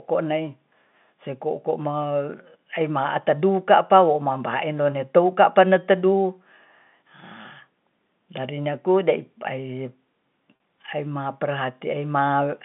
ko'ko ne se ko'ko ma eymatedu ka'pa wo dari nyaku dai pay